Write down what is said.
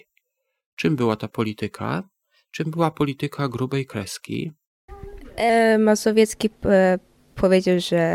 Czym była ta polityka? Czym była polityka grubej kreski? E, Masowiecki e, powiedział, że